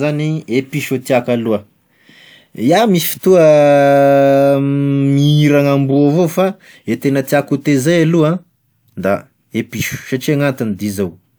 zany e piso e tiàko aloha, iaho misy fotoa mihiragn'amboa avao fa e tena tiàko ho tezay aloha da e piso, satria gn'antogny dia zao